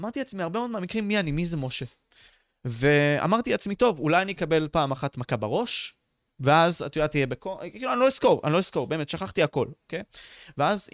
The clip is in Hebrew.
אמרתי לעצמי הרבה מאוד מהמקרים מי אני, מי זה משה. ואמרתי לעצמי, טוב, אולי אני אקבל פעם אחת מכה בראש, ואז את יודעת, תהיה בקור... כאילו, אני לא אזכור, אני לא אזכור, באמת, שכחתי הכל, אוקיי? Okay? ואז